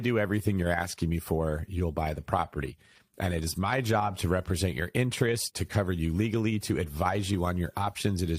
do everything you're asking me for, you'll buy the property. And it is my job to represent your interests, to cover you legally, to advise you on your options. It